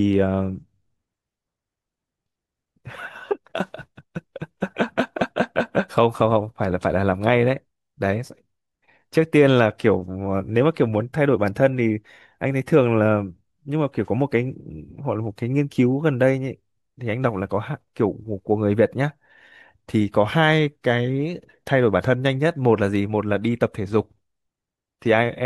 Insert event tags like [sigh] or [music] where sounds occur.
ờ, [laughs] không không không phải là phải là làm ngay đấy đấy trước tiên là kiểu ờ, nếu mà kiểu muốn thay đổi bản thân thì anh thấy thường là nhưng mà kiểu có một cái gọi là một cái nghiên cứu gần đây nhỉ thì anh đọc là có hai- kiểu của, của người Việt nhá thì có hai cái thay đổi bản thân nhanh nhất một là gì một là đi tập thể dục thì ai em